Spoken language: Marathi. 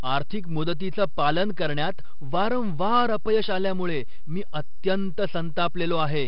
आर्थिक मुदतीचं पालन करण्यात वारंवार अपयश आल्यामुळे मी अत्यंत संतापलेलो आहे.